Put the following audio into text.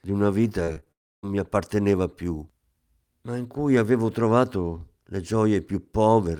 di una vita mi apparteneva più, ma in cui avevo trovato le gioie più povere